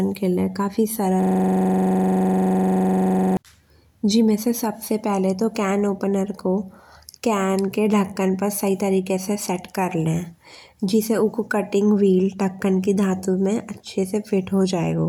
के काफी सरल जिमे से सबसे पहिले तो कैन ओपनर को कैन के ढक्कन पे सही तरीके से सेट करले। जइसे उको कटिंग व्हील ढक्कन की धातु में अच्छी से फिट हो जइगो।